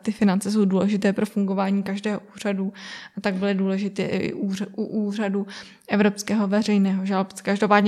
ty finance jsou důležité pro fungování každého úřadu a tak byly důležité i u úřadu Evropského veřejného žalobce. Každopádně